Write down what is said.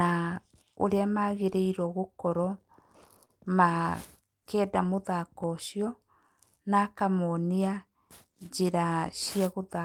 na ũrĩa magĩrĩirwo gũkorwo makĩenda mũthako ũcio, na akamonia njĩra cia gũthaka